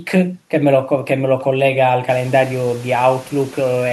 trick che me lo, co- che me lo collega al calendario di Outlook eh, e